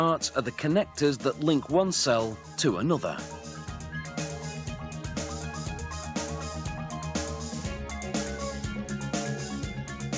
parts are the connectors that link one cell to another.